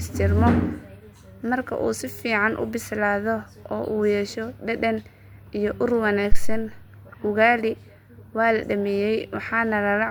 dhameystirmo. Marka uu si fiican u bislaado oo uu yeesho dhadhan iyo ur wanaagsan, ugali waa la dhameeyay waxaana lala